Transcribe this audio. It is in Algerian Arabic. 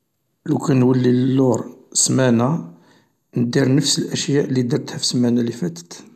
لوكان نولي للور سمانة ندير نفس الأشياء اللي درتها في السمانة اللي فاتت.